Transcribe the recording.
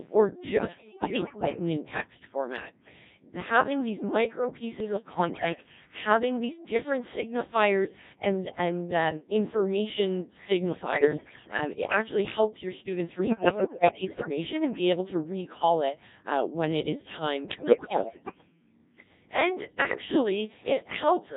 or just it being written in text format having these micro pieces of content, having these different signifiers and and um, information signifiers, um, it actually helps your students remember that information and be able to recall it uh, when it is time to recall it. And actually, it helps